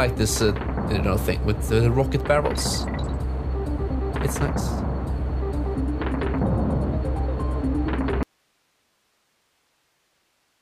like this uh, you know thing with the rocket barrels. It's nice.